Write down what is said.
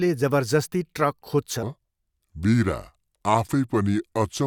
जबरजस्ती ट्रक खोज्छ, वीरा, आफै पनि